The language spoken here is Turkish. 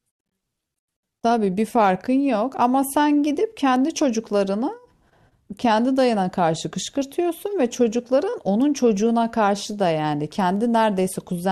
Tabii bir farkın yok ama sen gidip kendi çocuklarını kendi dayına karşı kışkırtıyorsun ve çocukların onun çocuğuna karşı da yani kendi neredeyse